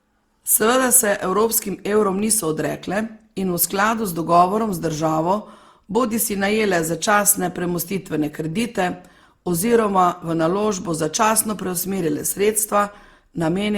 Seveda se evropskim evrom niso odrekle in v skladu z dogovorom z državo bodisi najele začasne premostitvene kredite oziroma v naložbo začasno preusmerile sredstva, namenjena